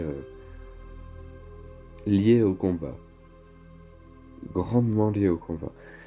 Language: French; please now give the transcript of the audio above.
euh, lié au combat. Grandement lié au combat.